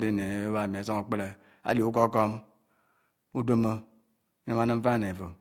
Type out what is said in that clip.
dè nè éwà ami ásángá ukpèdè ádi ukókóm, udommò ánuk ánam mfànà mè àfò,